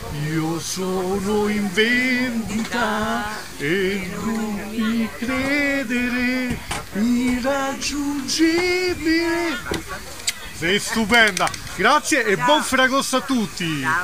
io sono in vendita e non mi credere irraggiungibile. Sei stupenda. Grazie e Ciao. buon fragosto a tutti. Ciao.